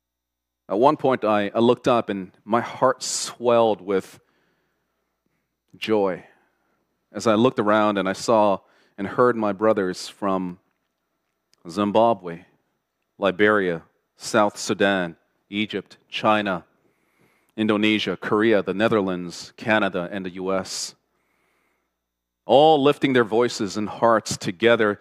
At one point, I, I looked up and my heart swelled with joy as I looked around and I saw and heard my brothers from Zimbabwe, Liberia, South Sudan, Egypt, China, Indonesia, Korea, the Netherlands, Canada, and the US. All lifting their voices and hearts together